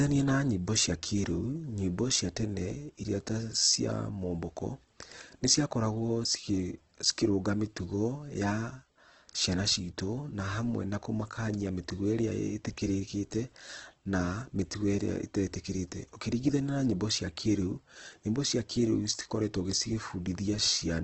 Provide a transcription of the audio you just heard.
na nyĩmbo cia kĩrĩũ, nyĩmbo cia tene iria ta cia mwomboko, nĩciakoragwo cikĩrũnga mĩtugo ya ciana citũ na hamwe na kũmakania mĩtugo ĩria ĩtĩkĩrĩkĩte na mĩtũgo ĩria ĩtetĩkĩrĩte. Ũkĩringithania na mĩtũgo ya kĩrĩũ, nyĩmbo cia kĩrĩũ citikoretwo cigĩbundithia ciana